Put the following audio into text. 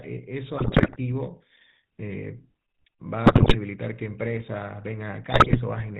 e- eso atractivo eh, va a posibilitar que empresas vengan acá y eso va a